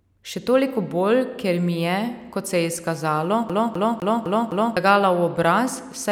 Še toliko bolj, ker mi je, kot se je izkazalo, lagala v obraz,